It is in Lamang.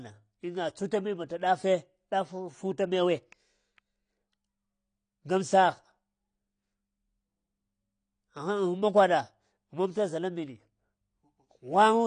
inna tsuta mi bata ɗage ɗafuŋ futa mewe, gamsa aghŋ m-makwaɗa mamta zəlaŋbini ghwaŋa